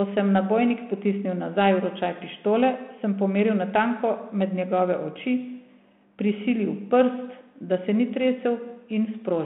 sem nabojnik potisnil nazaj v ročaj pištole, sem pomeril natanko med njegove oči, prisilil prst, da se ni tresel, in sprožil.